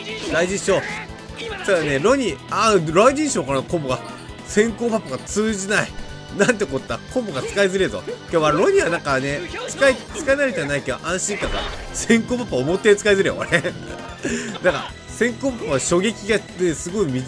大事にしようただね、ロニああ、にしようかな、コボが。先行パが通じないなんてこったコンボが使いづれえぞ今日はロニアなんかね使い使い慣れてはないけど安心感が先行パ思ったより使いづれえ俺だから先行パは衝撃が、ね、すごい短